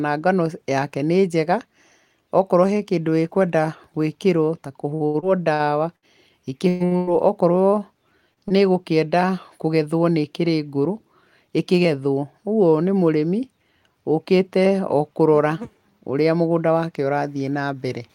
ngano yake nĩ njega, okorwo he kĩndũ ĩkwenda gũĩkĩrwo ta kũhũrwo ndawa, ĩkĩhũrwo. Okorwo nĩgũkĩenda kũgethwo nĩĩkĩrĩ ngũrũ, ĩkĩgethwo, ũguo nĩ mũrĩmi ũkĩte okũrora ũrĩa mũgũnda wake ũrathiĩ na mbere.